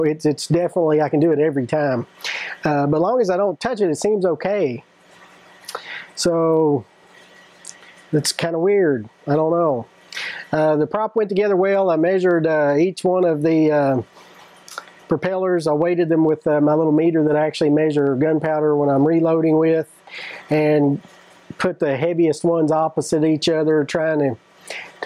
it's, it's definitely, I can do it every time. Uh, but long as I don't touch it, it seems okay. So it's kind of weird. I don't know. Uh, the prop went together well. I measured uh, each one of the uh, propellers. I weighted them with my little meter that I actually measure gunpowder when I'm reloading with and put the heaviest ones opposite each other trying to